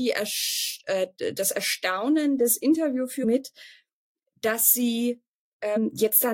die Ersch äh, das Erstaunen des Interviewführers mit, dass sie ähm, jetzt da